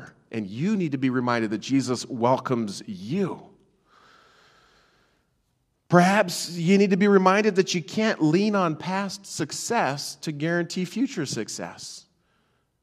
and you need to be reminded that Jesus welcomes you. Perhaps you need to be reminded that you can't lean on past success to guarantee future success.